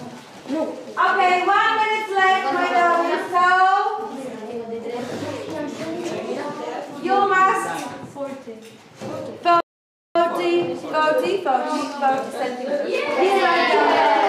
No. Okay, one minute left, my darling. So you must 40, 40, 40, 40, 40 centimeters.